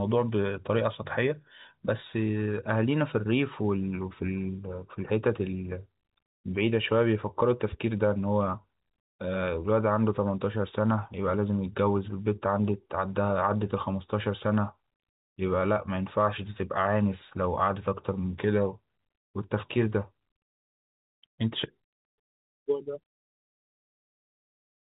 الموضوع بطريقه سطحيه بس اهالينا في الريف وال- وفي ال- في الحتت البعيده شويه بيفكروا التفكير ده ان هو آه، الولد عنده 18 سنه يبقى لازم يتجوز والبنت عدت عدها عدت ال 15 سنه يبقى لا ما ينفعش دي تبقى عانس لو قعدت اكتر من كده والتفكير ده انت شايف الموضوع ده